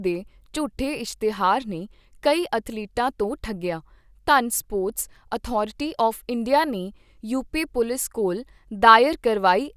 ਦੇ ਝੂਠੇ ਇਸ਼ਤਿਹਾਰ ਨੇ ਕਈ ਅਥਲੀਟਾਂ ਤੋਂ ਠੱਗਿਆ I ਧੰਨ ਸਪੋਰਟਸ ਅਥਾਰਿਟੀ ਆਵ੍ ਇੰਡੀਆ ਨੇ ਯੂਪੀ ਪੁਲਿਸ ਕੋਲ ਦਾਇਰ ਕਰਵਾਈ